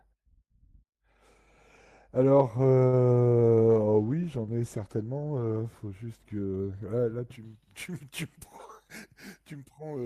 Alors, euh, oh oui, j'en ai certainement. euh, faut juste que là, là, tu, me- tu, me- tu me prends, tu me prends,